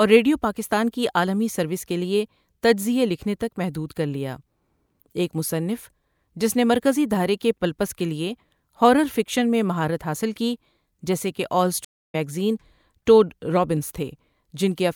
اور ریڈیو پاکستان کی عالمی سروس کے لیے تـجزیئے لکھنے تک محدود کر لیا ایک مصنف جس نے مرکزی دھارے کے پلپس کے لئے ہارر فکشن میں مہارت حاصل کی، جیسے کہ All Story magazine, Tod Robbins تھے، جن کے